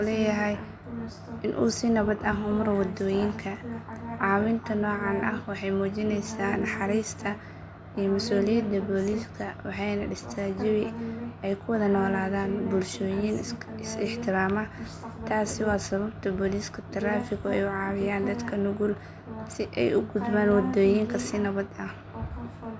u leeyahay in uu si nabad ah u maro waddooyinka. Caawinta noocan ah waxay muujinaysaa naxariista iyo mas’uuliyadda booliiska waxayna dhistaa jawi ay ku wada noolaadaan bulshooyin is ixtiraama. Taasi waa sababta booliiska tarafiggu ay u caawiyaan dadka nugul si ay u gudbaan waddooyinka si nabad ah.